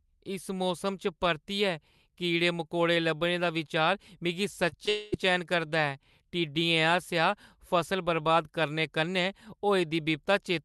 इस मौसम च परतियै कीड़े-मकोड़े लब्भने दा बिचार मिगी सच्चैं बेचैन करदा ऐ। टिड्डियें आसेआ फसल बर्बाद करने कन्नै होई दी बिपता